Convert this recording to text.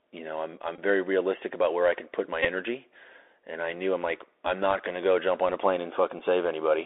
you know, I'm I'm very realistic about where I can put my energy. And I knew I'm like I'm not going to go jump on a plane and fucking save anybody.